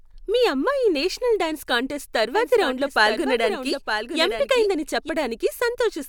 మీ అమ్మాయి national dance contest తర్వాతి రౌండ్లో పాల్గొనడానికి, ఎంపికైందని చెప్పడానికి సంతోషిస్తున్నాను.